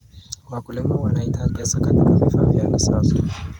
Wakulima wanahitaji kuwekeza katika vifaa vya kisasa.